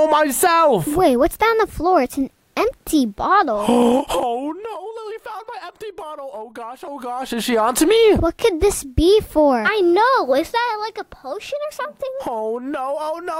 myself. Wait, what's down the floor? It's an empty bottle. oh no, Lily found my empty bottle. Oh gosh, oh gosh, is she onto me? What could this be for? I know. Is that like a potion or something? Oh no, oh no,